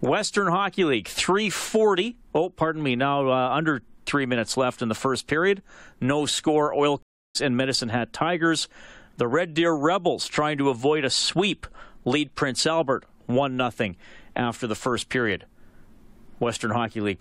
Western Hockey League, 340. Oh, pardon me, now uh, under three minutes left in the first period. No score, Oil and Medicine Hat Tigers. The Red Deer Rebels trying to avoid a sweep lead Prince Albert 1 0 after the first period. Western Hockey League